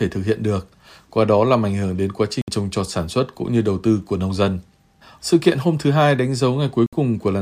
thể thực hiện được, qua đó làm ảnh hưởng đến quá trình trồng trọt sản xuất cũng như đầu tư của nông dân. Sự kiện hôm thứ Hai đánh dấu ngày cuối cùng của làn